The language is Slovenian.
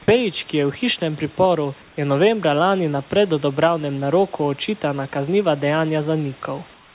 Pejić, ki je v hišnem priporu, je novembra lani na predobravnavnem naroku očitana kazniva dejanja zanikal.